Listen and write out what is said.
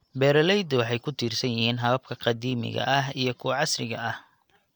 Beeraleydu waxay ku tiirsan yihiin hababka qadiimiga ah iyo kuwa casriga ah.